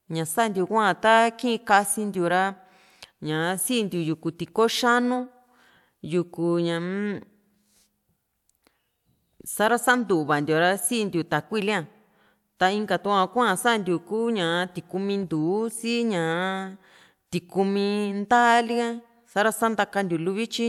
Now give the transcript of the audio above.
ña santiu hua ta kii´n kasintiu ra ñaa sintiu yuku tiko xa´nu yuku ñaa-m sa´ra sa ntuvantiu ra siintiu takuili a ta inka tua hua santiu ku ñaa tikumi ntu´u si ñaa tikumi ndaali ka sa´ra sandakantiu luvityi